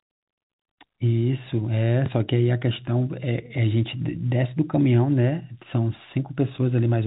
Isso, é, só que aí a questão é, é a gente de- desce do caminhão, né? São cinco pessoas ali mais